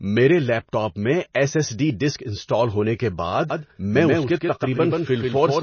میرے laptop میں S S D disk install ہونے کے بعد میں اس کے تقریباً فی الفور